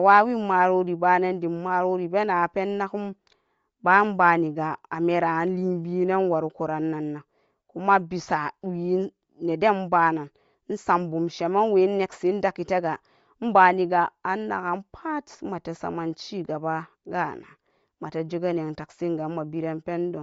awawin marori banen marori bena pen nakum ba'an baniga amera libinan warkorannannan kuma bisa windan banan isam bum sheman inegsi indagatega inbaniga an naganga pa'at mate saman cigaba gana, mate geganan mabiran pendon.